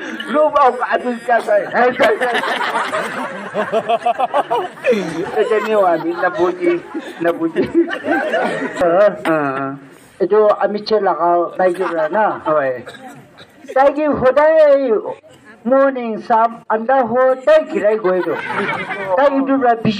Belum aku ambil kasai. Eh, eh, eh. Eh, ni awak ni nak buji, nak buji. Itu amicher lah kau, thank you lah, na. Thank you, hodai morning sam anda ho tai kirai goi do tai youtube ra bishi